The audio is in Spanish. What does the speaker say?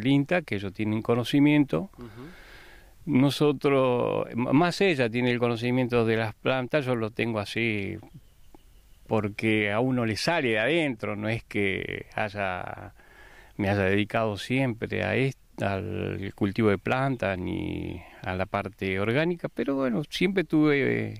INTA, que ellos tienen conocimiento nosotros, más ella tiene el conocimiento de las plantas, yo lo tengo así porque a uno le sale de adentro, no es que haya, me haya dedicado siempre a al cultivo de plantas ni a la parte orgánica, pero bueno, siempre tuve